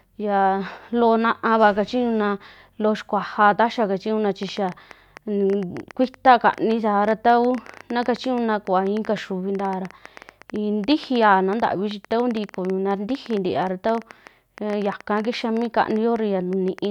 Yaa loo naava kachiñuna, loo xikuaaja taxia kachiñuna chi xaa kuita kaani saara tau na kachiñuna ta kuva i'i kaxiuvi ntara intiji yaana ntavi chi takuntii kuñuna ntiji ntia tao yaka kixaa mi kaani yoo ra, ya ntuu nii